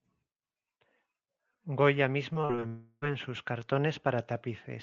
Goya mismo lo en sus cartones para tapices.